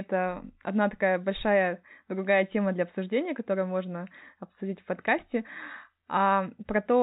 это одна такая большая, другая тема для обсуждения, которую можно обсудить в подкасте. А про то,